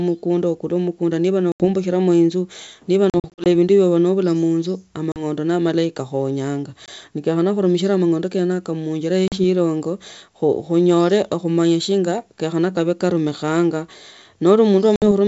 mukundu ukulemo niba ni khuombela khamo inzu niba nikhukula bindu ba inzu amang’onda ne amalayi kakhonyanga kabida ne khurumishala amang’onda khunjila ya eshilango khunyole ekhumanya shinga kabe karumikhanga noba omundu wamanya